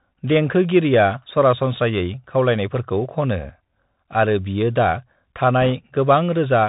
"देंखोगिरिया सरासनस्रायै खावलायनायफोरखौ ख'नो, आरो बियो दा थानाय गोबां रोजा